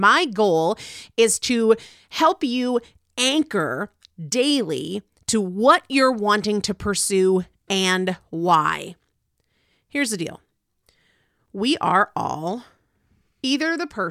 My goal is to help you anchor daily to what you're wanting to pursue and why. Here's the deal we are all either the